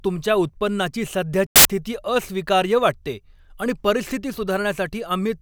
तुमच्या उत्पन्नाची सध्याची स्थिती अस्वीकार्य वाटते आणि परिस्थिती सुधारण्यासाठी आम्ही